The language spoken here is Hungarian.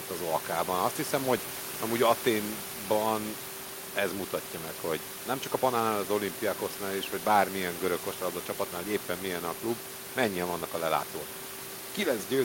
az alkában. Azt hiszem, hogy amúgy Aténban ez mutatja meg, hogy nem csak a Panánál, az Olimpiakosznál is, vagy bármilyen görög kosarabda csapatnál, hogy éppen milyen a klub, mennyien vannak a lelátón. 9